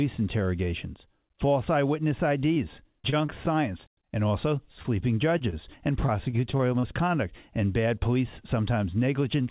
interrogations, false eyewitness IDs, junk science, and also sleeping judges and prosecutorial misconduct and bad police, sometimes negligent,